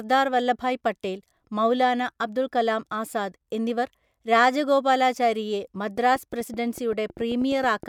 സർദാർ വല്ലഭായ് പട്ടേൽ, മൗലാന അബുൽ കലാം ആസാദ് എന്നിവർ രാജഗോപാലാചാരിയെ മദ്രാസ് പ്രസിഡൻസിയുടെ പ്രീമിയറായാക്കാൻ